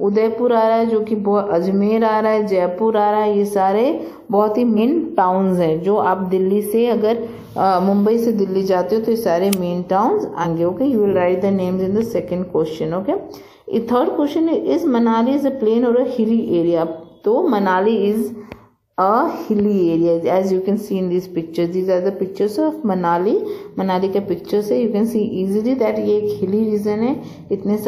उदयपुर आ रहा है जो कि बहुत अजमेर आ रहा है जयपुर आ रहा है ये सारे बहुत ही मेन टाउन्स हैं जो आप दिल्ली से अगर मुंबई से दिल्ली जाते हो तो ये सारे मेन टाउन्स आएंगे okay you will write the names in the second question okay third question is Manali is a plain और अ हिली एरिया तो Manali is a hilly area as you can see in these pictures these are the pictures of manali manali के picture se you can see easily that ye ek hilly region hai itne